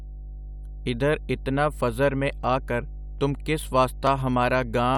ਇਧਰ ਇਤਨਾ ਫਜਰ ਮੇਂ ਆ ਕਰ ਤੁਮ ਕਿਸ ਵਾਸਤਾ ਹਮਾਰਾ